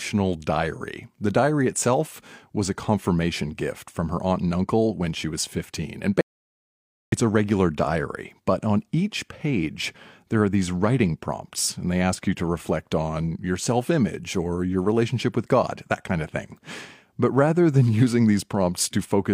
diary. The diary itself was a confirmation gift from her aunt and uncle when she was 15. And it's a regular diary, but on each page, there are these writing prompts, and they ask you to reflect on your self image or your relationship with God, that kind of thing. But rather than using these prompts to focus